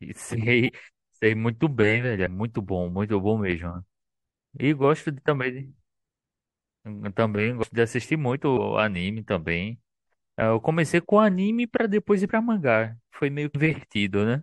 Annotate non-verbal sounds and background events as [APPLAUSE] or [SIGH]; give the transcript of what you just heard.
e [LAUGHS] sei, sei muito bem, velho. muito bom, muito bom mesmo. E gosto de- também, de- também gosto de assistir muito anime também. Ah, Eu comecei com anime pra depois ir pra mangá. Foi meio que invertido, né?